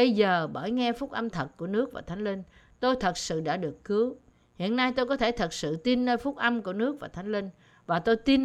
bây giờ bởi nghe phúc âm thật của nước và Thánh Linh, tôi thật sự đã được cứu. Hiện nay tôi có thể thật sự tin nơi phúc âm của nước và Thánh Linh và tôi tin